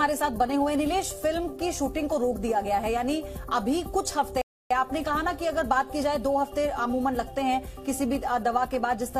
हमारे साथ बने हुए निलेश फिल्म की शूटिंग को रोक दिया गया है यानी अभी कुछ हफ्ते आपने कहा ना कि अगर बात की जाए दो हफ्ते अमूमन लगते हैं किसी भी दवा के बाद जिस